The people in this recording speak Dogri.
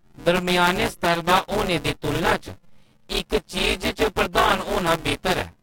दरम्याने-स्तर दा होने दी तुलना च इक चीज च प्रधान होना बेहतर ऐ।